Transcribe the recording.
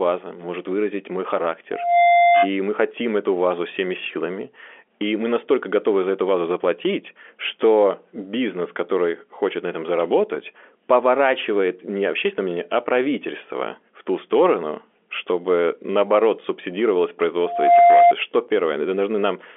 ваза может выразить мой характер. И мы хотим эту вазу всеми силами. И мы настолько готовы за эту вазу заплатить, что бизнес, который хочет на этом заработать, поворачивает не общественное мнение, а правительство в ту сторону, чтобы, наоборот, субсидировалось производство этих вас. То есть, что первое? Это должны нам